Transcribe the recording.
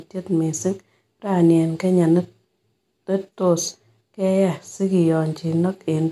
miising' raini eng' kenya ne netos keyai sigiyonchinok eng'